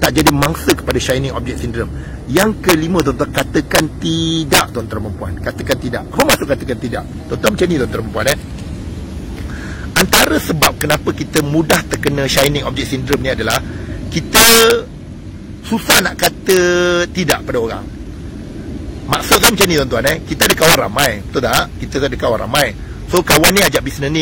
tak jadi mangsa kepada shining object syndrome. Yang kelima tuan-tuan katakan tidak tuan-tuan perempuan. Katakan tidak. Apa maksud katakan tidak? Tuan-tuan macam ni tuan-tuan perempuan eh. Antara sebab kenapa kita mudah terkena shining object syndrome ni adalah kita susah nak kata tidak pada orang. Maksud saya macam ni tuan-tuan eh. Kita ada kawan ramai. Betul tak? Kita ada kawan ramai. So kawan ni ajak bisnes ni,